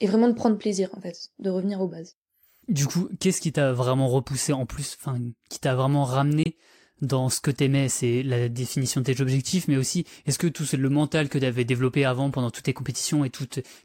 et vraiment de prendre plaisir en fait, de revenir aux bases. Du coup, qu'est-ce qui t'a vraiment repoussé en plus, enfin, qui t'a vraiment ramené dans ce que t'aimais, c'est la définition de tes objectifs, mais aussi est-ce que tout le mental que t'avais développé avant pendant toutes tes compétitions et toutes